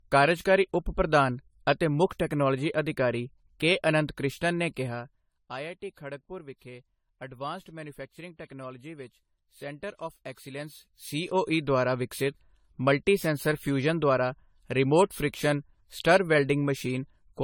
ਕਾਰਜਕਾਰੀ ਉਪ ਪ੍ਰਧਾਨ ਅਤੇ ਮੁੱਖ ਟੈਕਨੋਲੋਜੀ ਅਧਿਕਾਰੀ ਕੇ ਅਨੰਤ ਕ੍ਰਿਸ਼ਨਨ ਨੇ ਕਿਹਾ, ਆਈਆਈਟੀ ਖੜਗਪੁਰ ਵਿਖੇ ਅਡਵਾਂਸਡ ਮੈਨੂੰਫੈਕਚਰਿੰਗ ਟੈਕਨਾਲੋਜੀ ਵਿੱਚ ਸੈਂਟਰ ਆਫ਼ ਐਕਸੀਲੈਂਸ ਸੀਓਈ ਦੁਆਰਾ ਵਿਕਸਿਤ ਮਲਟੀ ਸੈਂਸਰ ਫਿਊਜ਼ਨ ਦੁਆਰਾ remote friction stir welding machine